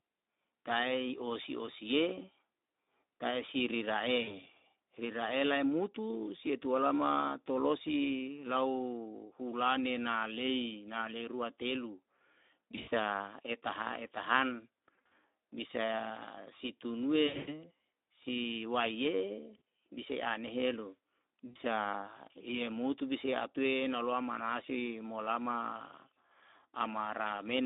osi osie siri rae umutu siotalama osi lao hulane na rei hulatelu isa heta hetalan isa sitinue siwaye isa hane helu bisa yemutu bisa atue namue malatu manase molama amaramen